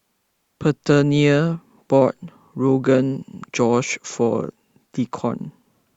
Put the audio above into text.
Parthenia bought Rogan Josh for Deacon